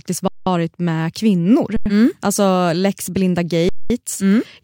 faktiskt varit med kvinnor. Mm. Alltså Lex Belinda Gates. Mm.